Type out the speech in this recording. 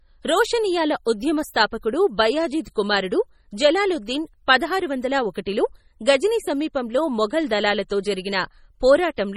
రోషనియ్యాల ఉద్యమ స్థాపకుడు బయాజిద్ కుమారుడు జలాలుద్దీన్ పదహారు వందల ఒకటిలో గజనీ సమీపంలో మొఘల్ దళాలతో జరిగిన పోరాటంలో